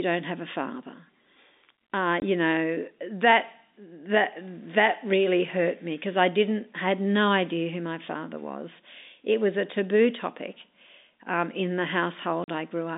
don't have a father uh, you know that that that really hurt me because I didn't had no idea who my father was. It was a taboo topic um, in the household I grew